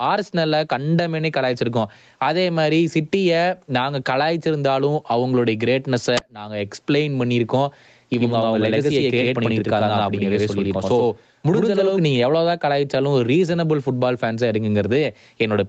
ஆர்ஸ்னலில் கண்டமேனே கலாய்ச்சிருக்கோம் அதே மாதிரி சிட்டியை நாங்கள் கலாய்ச்சிருந்தாலும் அவங்களுடைய கிரேட்னஸை நாங்கள் எக்ஸ்பிளைன் பண்ணியிருக்கோம் இவங்க அவங்க லெகசியை கிரியேட் பண்ணிட்டு இருக்காங்க அப்படிங்கிறதே சொல்லியிருக்கோம் ஸோ முடிஞ்ச அளவுக்கு நீங்கள் எவ்வளோதான் கலாய்ச்சாலும் ரீசனபிள் ஃபுட்பால் ஃபேன்ஸாக இருங்குங்கிறது என்னோட